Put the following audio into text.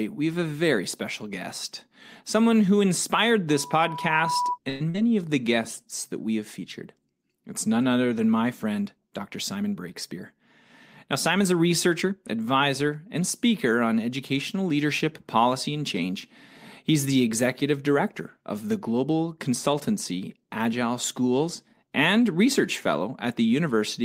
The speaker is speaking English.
we have a very special guest someone who inspired this podcast and many of the guests that we have featured. It's none other than my friend, Dr. Simon Breakspear. Now, Simon's a researcher, advisor, and speaker on educational leadership, policy, and change. He's the executive director of the global consultancy Agile Schools and research fellow at the University